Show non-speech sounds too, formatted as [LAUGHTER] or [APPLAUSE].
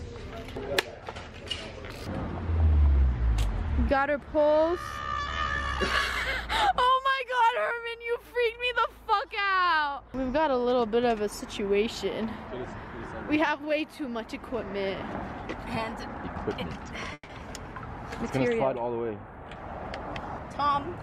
Got her pulse. [LAUGHS] oh my god, Herman, you freaked me the fuck out. We've got a little bit of a situation. We have way too much equipment. And equipment. it's gonna slide all the way. Tom,